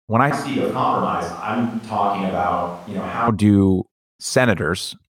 when I speak of compromise, I'm talking about you know how do senators